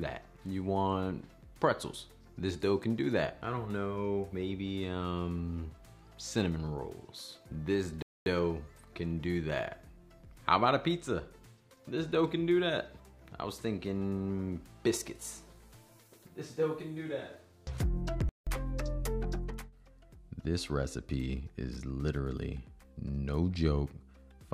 that. You want pretzels, this dough can do that. I don't know, maybe um, cinnamon rolls. This dough can do that. How about a pizza? This dough can do that. I was thinking biscuits. This dough can do that this recipe is literally no joke,